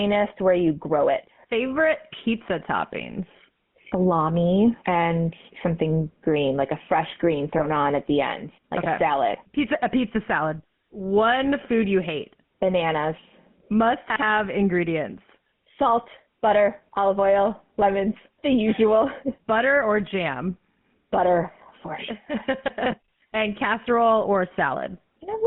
greenest where you grow it. Favorite pizza toppings? Salami and something green, like a fresh green thrown on at the end, like okay. a salad. Pizza, a pizza salad. One food you hate? Bananas. Must have ingredients? Salt, butter, olive oil, lemons, the usual. butter or jam? Butter, for sure. and casserole or salad? You know, I'm going